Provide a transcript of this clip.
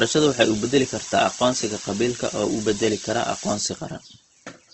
waxay u beddeli kartaa aqoonsiga qabiilka oo u beddeli kara aqoonsi qaran.